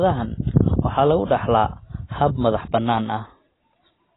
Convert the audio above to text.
Xaaladahan, waxa lagu dhaxlaa hab madax-bannaani ah.